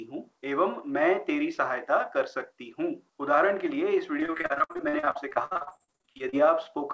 हूँ एवं मैं तेरी सहायता कर सकती हूँ उदाहरण के लिए इस वीडियो के आरंभ में मैंने आपसे कहा कि यदि आप स्पोकन